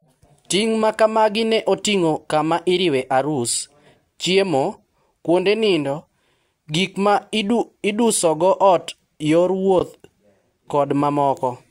Ting` makamagi ne oting`o kama iriwe arus, chiemo, kuonde nindo, gik ma idusogo ot yor wuoth kod mamoko.